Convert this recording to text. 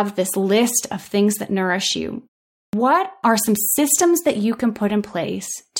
this list of things that nourish you. What are some systems that you can put in place